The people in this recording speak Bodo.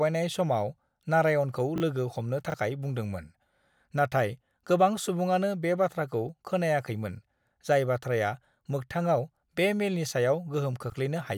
दावबायनाय समाव नारायणखौ लोगो हमनो थाखाय बुंदोंमोन, नाथाय गोबां सुबुङानो बे बाथ्राखौ खोनायाखैमोन, जाय बाथ्राया मोख्थाङाव बे मेलनि सायाव गोहोम खोख्लैनो